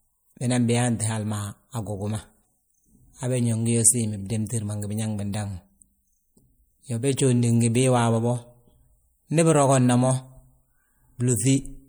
Binan biyaanti hal ma a gugu ma. Habe ño ngi yo siim bdemtir ma ngi biñaŋ bindaŋ ma. Iyoo, be jóondi ngi bii waabo bo, ndi birogodna mo, blúŧi